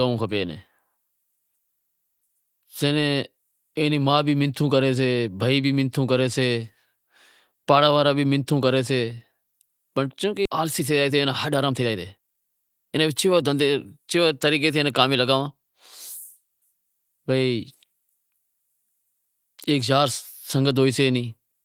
لگانونڑ کھپے؟ چمکہ ایئے ری ما بھی منتھوں کرے سے، بھائی بھی منتھوں کرے سے، پاڑے واڑا بھی منتھوں کریں سیں پر چمکہ آڑسی تھے زائیں تا، ایئاں را ہڈ حرام تھے زائیں تا، کیوے طریقے تی ایئاں نیں کام ماتھے لگائوں، بھئی ایک یار سنگت ہوئیسے ایئاں ری